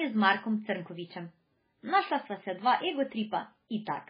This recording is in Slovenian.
z Markom Crnkovičem: 'Našla sva se dva egotripa, itak.